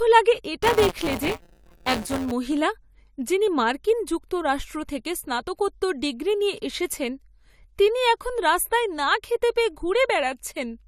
লাগে এটা দেখলে যে, একজন মহিলা যিনি মার্কিন যুক্তরাষ্ট্র থেকে স্নাতকোত্তর ডিগ্রি নিয়ে এসেছেন তিনি এখন রাস্তায় না খেতে পেয়ে ঘুরে বেড়াচ্ছেন।